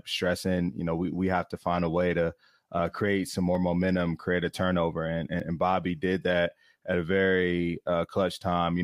stressing. You know, we we have to find a way to uh, create some more momentum, create a turnover, and, and and Bobby did that at a very uh, clutch time, you